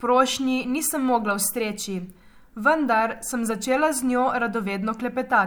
Prošnji nisem mogla ustreči, vendar sem začela z njo radovedno klepetati.